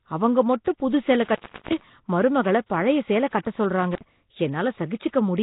அவங்க மட்டும் புது சேலக் மருமகள பழைய சேலக் கட்ட சொல்றாங்க, என்னால சகிச்சுக்க